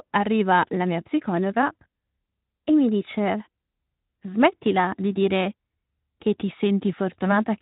arriva la mia psicologa e mi dice smettila di dire che ti senti fortunata,